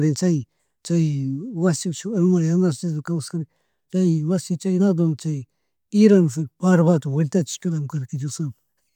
chay chay wasipish shuk alma kawsajarka chay mashti chay ladonma chaya parbata wetachishkalami karak dios santo.